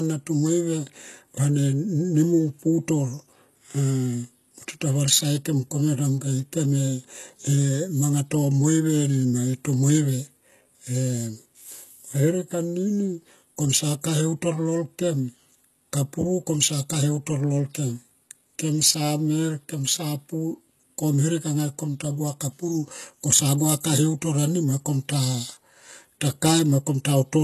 ana tomoi ve ka ne mung putor. Tita var sae kem komia ma tomung kone ikem e manga tomoi ve nima e tomoi ve. Herek anini komsa ka e heutor lol kem kapura kom sa ka e eutor lol kem. Kem sa mer kem sa pu kom herek anga kom ta gua kapu kosa gua ka e heutor ani mo kom ta kai mo kom ta utor